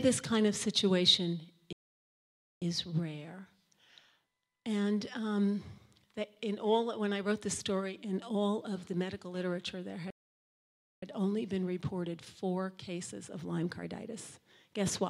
this kind of situation is rare. And um, in all, when I wrote this story, in all of the medical literature, there had only been reported four cases of Lyme carditis. Guess